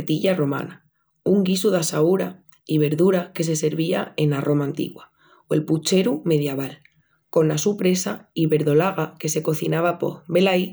moretilla romana, un guisu d'assuaras i verduras que se servía ena Roma antigua. O el pucheru mediaval, cona su presa i verdolaga que se cozinava pos, velaí,